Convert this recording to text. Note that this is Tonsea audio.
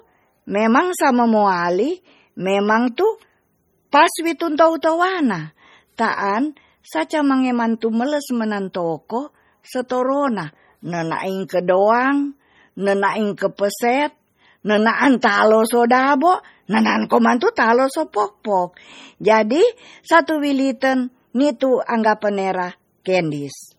memang sama mowali, memang tu pas witu tou touwana, taan saca mangeman tumeles menan toko se toro na. ne nain kedoan, ne nain kepeset, nena an talo so dabo, nena an komang tu talo so pok pok. jadi satu wiliten ni tu anggape nera kendis.